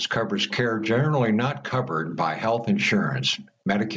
covers care generally not covered by health insurance,